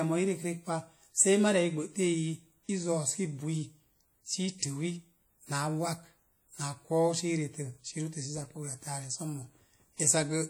mo̱o̱i i reg rek pa, sei mariya i gbə'ti eyiyi i zo̱o̱ski bui sii təwi naa wak naa koou sii retək, sii ruutə sii zappu we taare. Sommo, esak gə